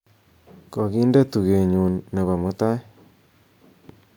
koginde tugenyun nebo mutai